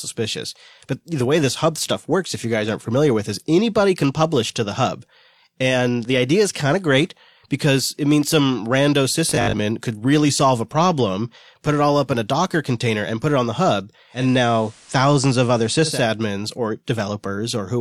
suspicious. But the way this hub stuff works if you guys aren't familiar with is anybody can publish to the hub. And the idea is kind of great because it means some rando sysadmin could really solve a problem, put it all up in a Docker container and put it on the hub. And now thousands of other sysadmins or developers or